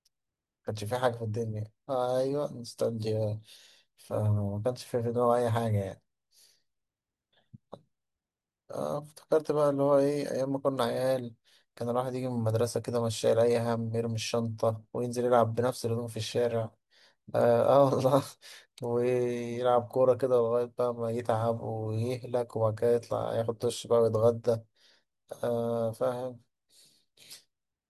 مكانش فيه حاجة في الدنيا آه أيوة نوستالجيا فما كانش فيه في دماغه أي حاجة يعني. آه افتكرت بقى اللي هو ايه ايام ما كنا عيال كان الواحد يجي من المدرسة كده مش شايل اي هم يرمي الشنطة وينزل يلعب بنفس الهدوم في الشارع اه, آه والله ويلعب كورة كده لغاية بقى ما يتعب ويهلك وبعد كده يطلع ياخد دش بقى ويتغدى آه فاهم